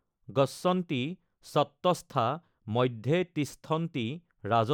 গচ্ছন্তি সত্ত্বস্থা মধ্যে তিষ্ঠন্তি